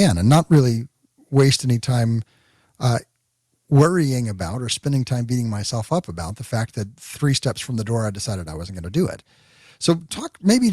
again, and not really waste any time. Uh, worrying about or spending time beating myself up about the fact that three steps from the door I decided I wasn't going to do it. So talk maybe